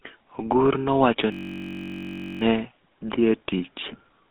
Ogur nowacho ne dhi e tich